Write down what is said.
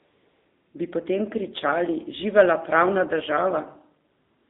Bi potem kričali živela pravna država?